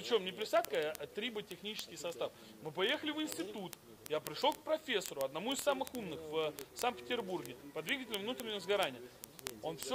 Причем не присадка, а триботехнический состав. Мы поехали в институт, я пришел к профессору, одному из самых умных в Санкт-Петербурге, по двигателям внутреннего сгорания. Он все